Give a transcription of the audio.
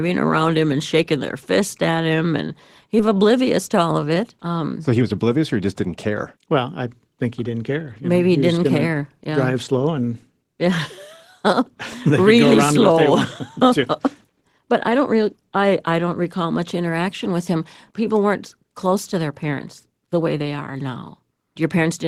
around him and shaking their fist at him and he of oblivious to all of it. Um, so he was oblivious or he just didn't care? Well, I think he didn't care. You Maybe know, he, didn't care. Yeah. Drive slow and yeah, really slow. but I don't really, I, I don't recall much interaction with him. People weren't close to their parents the way they are now. Your parents